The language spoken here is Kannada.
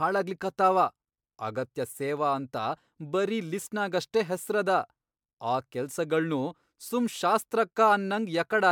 ಹಾಳಾಗ್ಲಿಕತ್ತಾವ, ಅಗತ್ಯ ಸೇವಾ ಅಂತ ಬರೀ ಲಿಸ್ಟ್ನ್ಯಾಗಷ್ಟೇ ಹೆಸ್ರದ, ಆ ಕೆಲ್ಸಾಗಳ್ನೂ ಸುಮ್ ಶಾಸ್ತ್ರಕ್ಕ ಅನ್ನಂಗ್ ಯಕಡರೆ